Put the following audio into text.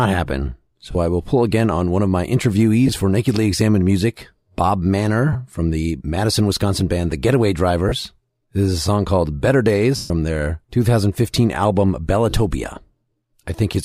not happen. So I will pull again on one of my interviewees for Nakedly Examined Music, Bob Manor from the Madison, Wisconsin band The Getaway Drivers. This is a song called Better Days from their 2015 album Bellatopia. I think his